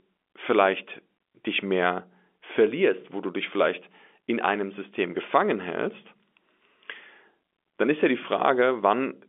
vielleicht dich mehr verlierst, wo du dich vielleicht in einem System gefangen hältst, dann ist ja die Frage, wann